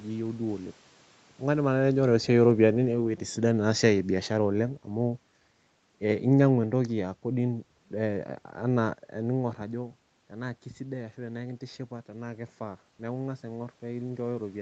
iyieu duo oleng. neku kaidim atajo ore eesiai oo ropiyiani neewuo aitisidan naa esiai ebishara oleng amu, inyiang'u entoki according anaa ening'or ajo tenaa kiisidai tenaa ekintishipa tenaa kiaa. neeku ing'as aing'or iropiyini